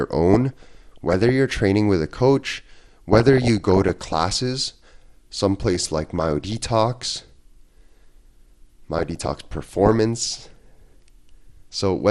own, whether you're training with a coach, whether you go to classes, someplace like MyoDetox, MyoDetox Performance. So, whether